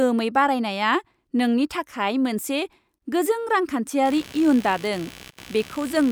दिदोमै बारायनाया नोंनि थाखाय मोनसे गोजों रांखान्थियारि इयुन दादों। बिखौ जों